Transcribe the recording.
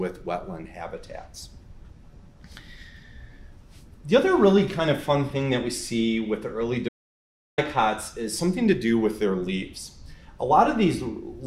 with wetland habitats. The other really kind of fun thing that we see with the early dicots is something to do with their leaves. A lot of these leaves,